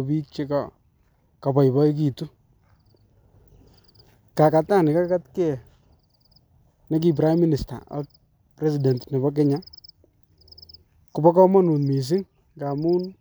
biik che ka boboekitun, kakatani kakatken neki prime minister ak president nebo Kenya, Kobo kamonut mising amun